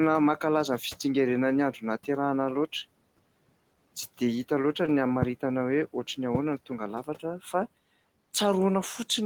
tena mankalaza fitsingerenan'ny andro naterahana loatra, tsy de hita loatra ny hamaritana hoe ohatry ny ahoana ny tonga lafatra fa tsaroana fotsiny